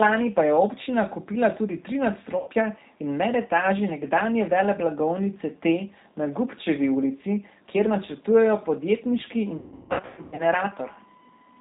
pa je občina kupila tudi tri nadstropja in medetaži nekdanje veleblagovnice T na Gubčevi ulici, kjer načrtujejo podjetniški inkubator Generator.